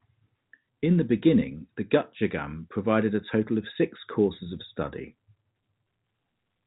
In the beginning, the Gukjagam provided a total of six courses of study.